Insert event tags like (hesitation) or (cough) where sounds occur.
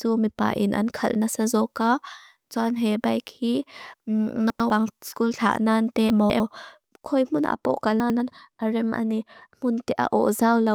mi pa in an khal nasazoka. Tuan hei baiki (hesitation) nopang tskul tha'a nan te emo. Koi mun a pokal nan. A rem ani mun te a ozao